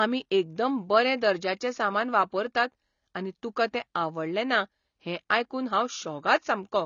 आमी एकदम बरें दर्ज्याचें सामान वापरतात आनी तुका तें आवडलें ना हें आयकून हांव शॉकाद सामको.